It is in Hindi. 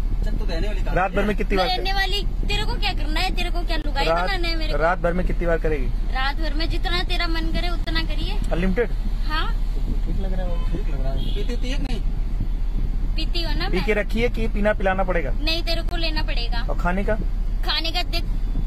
वाली रात भर में कितनी बार रहने वाली तेरे को क्या करना है तेरे को क्या लुगाई बनाना है मेरे रात भर में कितनी बार करेगी रात भर में जितना तेरा मन करे उतना करिए अनलिमिटेड हाँ ठीक लग रहा है ठीक लग रहा है पीती उती नहीं पीती हो ना पी के रखी है कि पीना पिलाना पड़ेगा नहीं तेरे को लेना पड़ेगा और खाने का खाने का देख